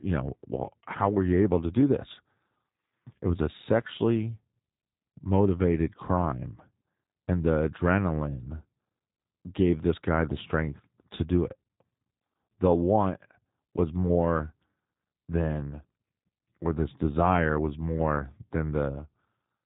you know, well, how were you able to do this? It was a sexually motivated crime, and the adrenaline gave this guy the strength to do it. The want was more than, or this desire was more than the